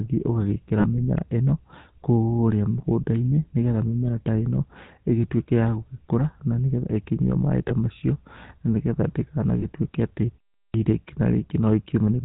ũgagĩkĩra mĩmera ĩno kũrĩa mũgũnda-inĩ nĩgetha mĩmera ta ĩno ĩgĩgĩtuĩke ya gũgĩkũra na nĩgetha ĩkĩnyue maĩ ta macio na nĩgetha ndĩkanatuĩke atĩ hihi rĩngĩ na rĩngĩ no ĩkĩũme nĩ ũndũ